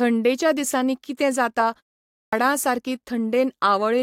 थंडेच्या दिसांनी कितें जाता, झाडां सारकी थंडेन आवळ्ळेलीं